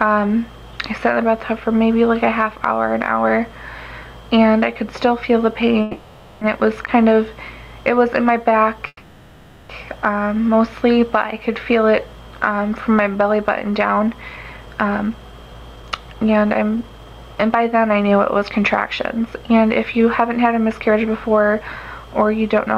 Um, I sat in the bathtub for maybe like a half hour, an hour, and I could still feel the pain. It was kind of, it was in my back um, mostly, but I could feel it um, from my belly button down. Um, and I'm and by then I knew it was contractions. And if you haven't had a miscarriage before or you don't